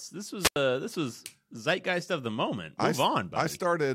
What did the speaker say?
This was uh this was zeitgeist of the moment. Move I, on, buddy. I started